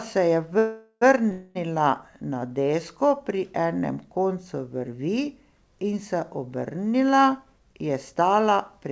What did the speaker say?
se je vrnila na desko pri enem koncu vrvi in se obrnila, je stala